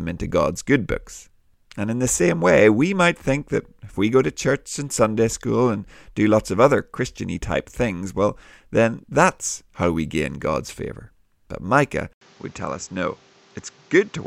them into God's good books. And in the same way, we might think that if we go to church and Sunday school and do lots of other Christiany type things, well, then that's how we gain God's favour. But Micah would tell us no. It's good to